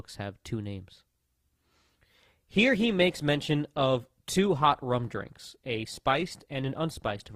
books have two names. Here he makes mention of two hot rum drinks, a spiced and an unspiced